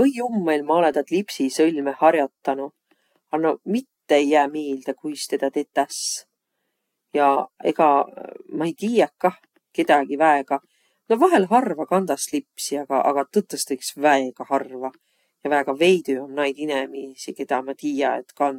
Või jummõl ma olõ taad lipsisõlmõ har'otanuq. A noq mitte ei jääq miilde, kuis tedä tetäs. Ja ega ma-i tiiäq kah kedägi väega no vahel harva kandas lipsi, aga agaq tõtõstõ iks väega harva. Ja väega veidü om naid inemiisi, kedä ma tiiä, et kandvaq.